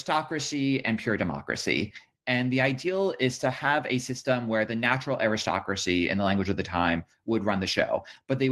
aristocracy and pure democracy and the ideal is to have a system where the natural aristocracy, in the language of the time, would run the show, but they